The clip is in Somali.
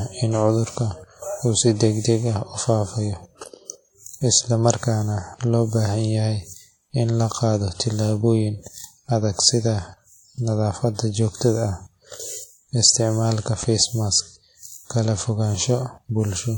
in cudurka uu si degdeg ah u faafayo, isla markaana loo baahan yahay in la qaato tallaabooyin adag sida nadaafad joogto ah, isticmaalka face mask, kala fogaansho bulsho,